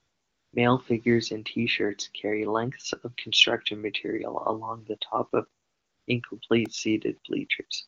Male figures in Tshirts carry lengths of construction material along the top of incomplete seated bleachers.